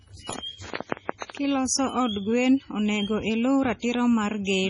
kilos od gwn, onego iluu ratiro mar gedo